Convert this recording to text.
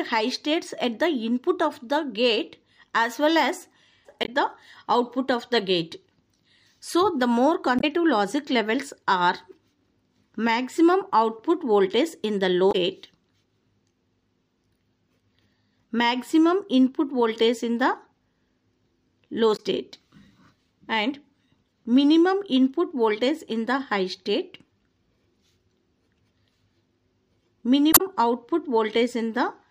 high states at the input of the gate as well as at the output of the gate. So the more conservative logic levels are maximum output voltage in the low state, maximum input voltage in the low state and minimum input voltage in the high state, minimum output voltage in the